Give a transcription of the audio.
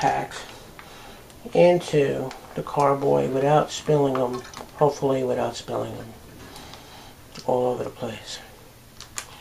F-packs into the carboy without spilling them, hopefully without spilling them all over the place.